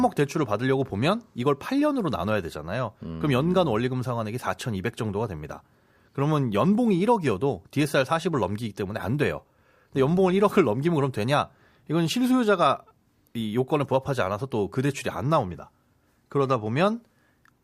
3억 대출을 받으려고 보면 이걸 8년으로 나눠야 되잖아요. 음. 그럼 연간 원리금 상환액이 4,200 정도가 됩니다. 그러면 연봉이 1억이어도 DSR 40을 넘기기 때문에 안 돼요. 근데 연봉을 1억을 넘기면 그럼 되냐? 이건 실수요자가 이요건을 부합하지 않아서 또 그 대출이 안 나옵니다. 그러다 보면